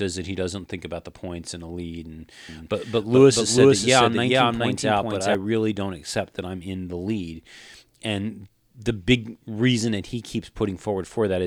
says that he doesn't think about the points in the lead, and but but Lewis has said that yeah, I'm 19 points out, but I really don't accept that I'm in the lead, and the big reason that he keeps putting forward for that